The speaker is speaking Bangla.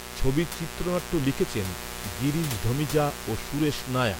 ছবির চিত্রনাট্য লিখেছেন, গিরিশ ধমিজা ও সুরেশ নায়ার।